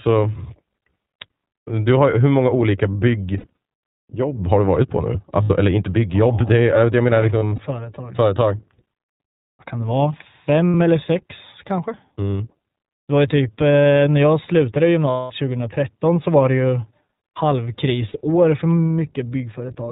alltså, du har, hur många olika byggjobb har du varit på nu? Alltså, eller inte byggjobb, ja. det, är, jag menar liksom företag. företag. Vad kan det vara? Fem eller sex kanske? Mm. Det var ju typ, eh, när jag slutade gymnasiet 2013 så var det ju halvkrisår för mycket byggföretag.